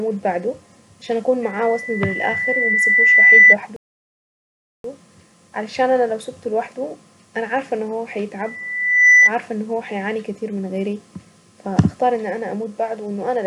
اموت بعده عشان اكون معاه واصمد للآخر وما اسيبهوش وحيد لوحده، علشان انا لو سبته لوحده انا عارفة ان هو هيتعب، وعارفة ان هو هيعاني كتير من غيري، فاختار ان انا اموت بعده، وانا اللي